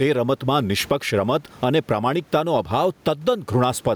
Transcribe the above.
તે રમતમાં નિષ્પક્ષ રમત અને પ્રામાણિકતાનો અભાવ તદ્દન ઘૃણાસ્પદ